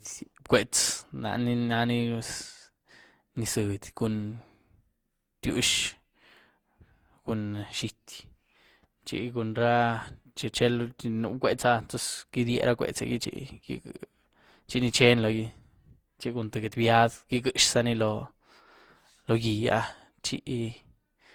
bcuetz laní naní nyis zyiehd cun btyióozh cun zhiéty chi cun ra chi rchiely cun bcuetz áh idiera bcuetzegía chi chi ni cheen logí chi cun tïé get biad igyiezhzaní lóo gí ah chi